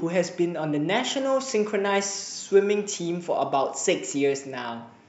who has been on the national synchronised swimming team for about six years now